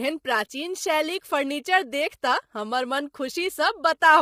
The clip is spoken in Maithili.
एहन प्राचीन शैलीक फर्निचर देखि तँ हमर मन खुसीसँ बताह